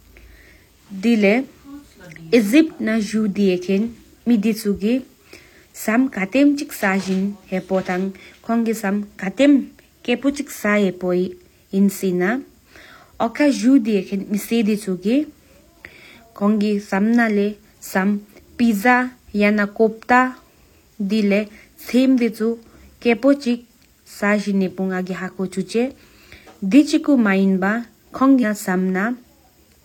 ཨི་ཇིབཊ ན་འཇུ་དེ་ཧེཁེན མེ་དེ་ཆུ་གི་ཁ་དེམཀ ཐ་སམ་ཁ་དེམཀ། ལོ་ཁེ་པོ་ས་ཇིན་ཧེ་པོ་དུ་སེ་ན་འོ་ཁེ་མེ་ཆུ་གི་པིཛ་ཀོ་བཏ་ཆིམས་ ཨོ་དེམ་སམ་ལོ་ཁེ་པོ་ཆི་ས་ཇིན་ཧེ་པོ་ང་གི་ཧ་ཀོ་ཆུ་ཆེ། དེ་ཆི་ཁོ་ད་མེན་བ་ཁོ་གི